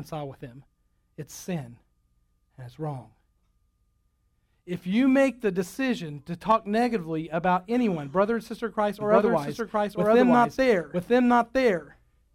reconcile with them, it's sin and it's wrong. If you make the decision to talk negatively about anyone, brother and sister Christ or otherwise, with them not there,